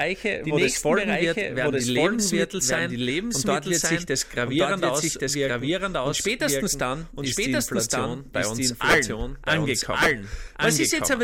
Die nächsten Bereiche, wo das folgen wird, werden die Lebensmittel sein und dort wird sich das gravierend auswirken und spätestens dann ist die Inflation bei uns allen angekommen. Was ist jetzt aber